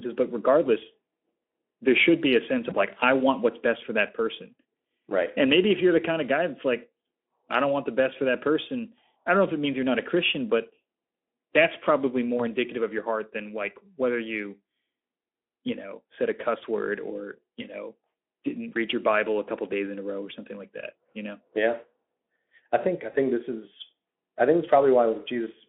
But regardless, there should be a sense of like, I want what's best for that person. Right. And maybe if you're the kind of guy that's like, I don't want the best for that person, I don't know if it means you're not a Christian, but that's probably more indicative of your heart than like whether you, you know, said a cuss word or, you know, didn't read your Bible a couple days in a row or something like that, you know? Yeah. I think, I think this is, I think it's probably why when Jesus,